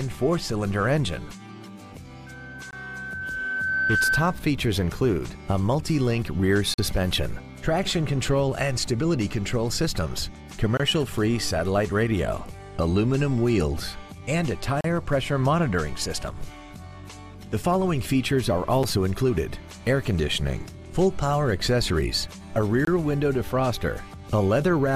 four-cylinder engine. Its top features include a multi-link rear suspension, traction control and stability control systems, commercial-free satellite radio, aluminum wheels, and a tire pressure monitoring system. The following features are also included, air conditioning, full power accessories, a rear window defroster, a leather-wrapped